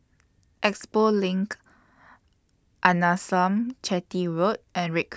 Expo LINK Arnasalam Chetty Road and Red